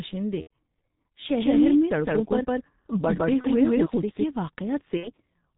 باشندے شہر میں سڑکوں پر بڑھتے ہوئے غصے کے واقعات سے